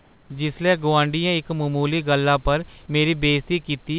जिसलै गोआंढियै इक ममूली गल्लै पर मेरी बेइज्जती कीती